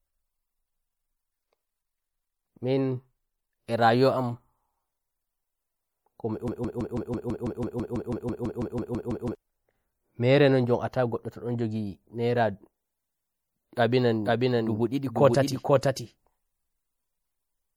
ammin e rayuwa amkomi ummo nonmere non njon a tawai ngoddo ta ndon njoginaira abinan ndubu ndi ndi ko tatiko